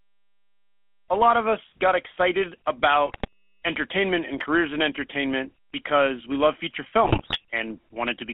A lot of us got excited about entertainment and careers in entertainment because we love feature films and wanted to